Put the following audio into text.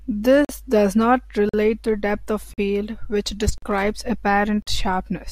This does not relate to depth of field which describes apparent sharpness.